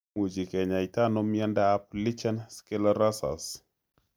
Kimuchi kenyaita ano miando ap lichen sclerosus?